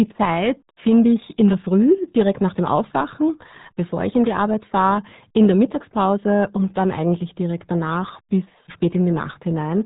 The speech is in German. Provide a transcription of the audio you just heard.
Die Zeit finde ich in der Früh, direkt nach dem Aufwachen, bevor ich in die Arbeit fahre, in der Mittagspause und dann eigentlich direkt danach bis spät in die Nacht hinein.